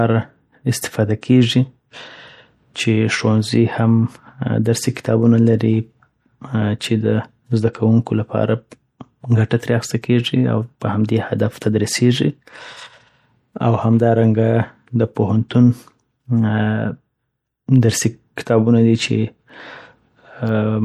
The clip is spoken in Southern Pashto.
لپاره استفاده کیږی چی ښوونځی هم درسی کتابونه لری چی د زده کوونکو لپاره ګټه تری اخیستل کیږی او په همدی هدف تدریسیږی او همدا رنګه د پوهنتون درسی کتابونه دی چی